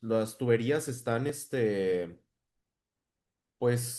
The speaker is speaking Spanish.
las tuberías están este pues